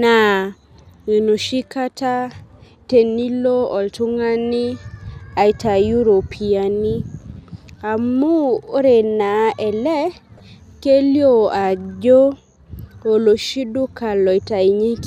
na enoshi kata tenilo oltungani aitau ropiyani amu ore ele kelio ajo oloshi duka oiatunyeki